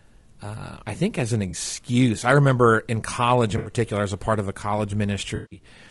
uh, I think as an excuse. I remember in college, in particular, as a part of a college ministry,